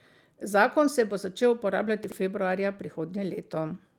Zakon se bo začel uporabljati februarja prihodnje leto.